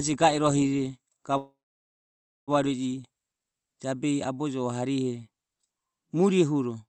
aje ga i rohire gavarueje jabehi abojo o harihe muriohuro